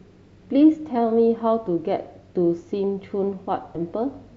please tell me how to get to Sim Choon Huat Temple